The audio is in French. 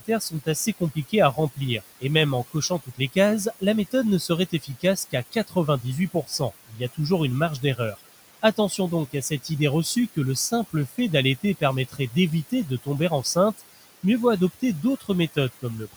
critères sont assez compliqués à remplir, et même en cochant toutes les cases, la méthode ne serait efficace qu'à 98%. Il y a toujours une marge d'erreur. Attention donc à cette idée reçue que le simple fait d'allaiter permettrait d'éviter éviter de tomber enceinte, mieux vaut adopter d'autres méthodes comme le